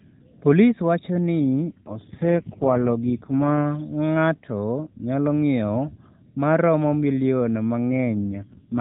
Polis wacho ni osekwalo gik ma ng’ato nyalo ng’iewo ma romo milion mang’eny